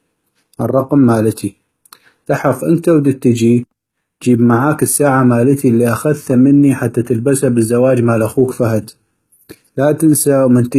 عالرقم مالتي ، دحق انت ودتجي جيب معاك الساعة مالتي اللي اخذتا مني حتى تلبسه بالزواج مال اخوك فهد لاتنسى ومن